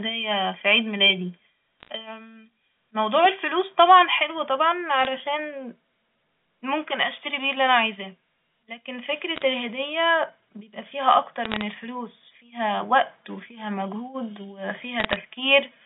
هدايا في عيد ميلادي موضوع الفلوس طبعا حلو طبعا عشان ممكن اشتري بيه اللي انا عايزاه لكن فكرة الهدية بيبقى فيها اكتر من الفلوس فيها وقت وفيها مجهود وفيها تفكير